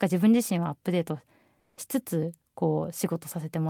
自分自身はアップデートしつつこう仕事させても